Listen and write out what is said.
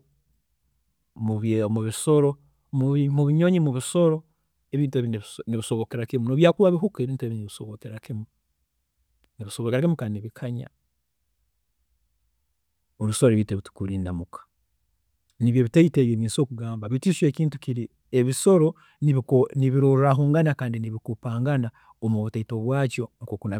mubi mubisolo mubi mubinyonyi, mubisolo, ebintu ebi nibi nibisobokera kimu nobu byakuba bihuka ebintu ebi nibisobokera kimu, nibisobokera kimu kandi nibikanya mubisolo byeitu ebi tukurinda muka, nibyo bitoito ebi ebinsobola kugamba baitu ekintu kyo kiri nti ebisoro nibiko nibirorrahongana kandi nibikopa'ngana omubutaito bwaakyo nkoku